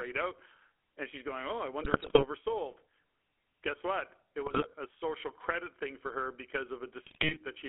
grayed out, and she's going, "Oh, I wonder if it's oversold." Guess what? It was a, a social credit thing for her because of a dispute that she